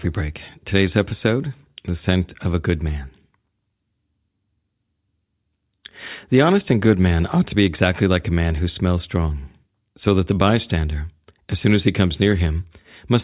Break. Today's episode The Scent of a Good Man. The honest and good man ought to be exactly like a man who smells strong, so that the bystander, as soon as he comes near him, must